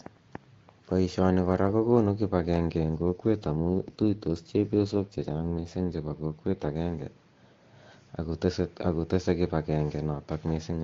Poishoni kpra ko konu kip agege eng' kokwet amu tuitos chepyosok che chang' missing' chepo kokwet agenge ako tese kip agenge notok missing'